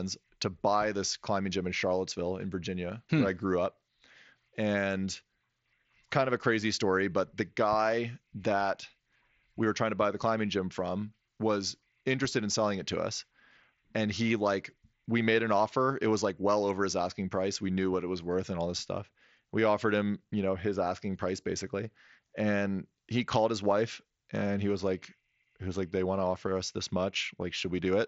to buy this climbing gym in Charlottesville in Virginia, hmm. where I grew up. And kind of a crazy story, but the guy that we were trying to buy the climbing gym from was interested in selling it to us. And he like we made an offer. It was like well over his asking price. We knew what it was worth and all this stuff. We offered him, you know, his asking price basically. And he called his wife and he was like he was like they want to offer us this much. Like should we do it?